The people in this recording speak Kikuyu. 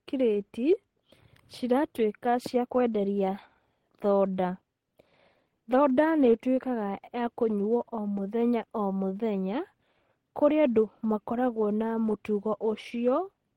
kirĩti, ciratwĩka cia kwenderia thoda, thoda nĩtwĩkaga ya kũnyuo o mũthenya o mũthenya, kũrĩ andũ makoragwo na mũtugo ũcio,